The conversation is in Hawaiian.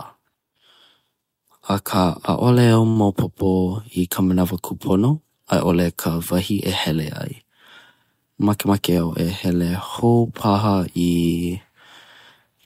akā ʻaʻole maopopo au i kekahi manawa kūpono e hele ai. Makemake au e hele i